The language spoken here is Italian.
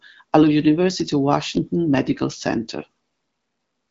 allo University of Washington Medical Center.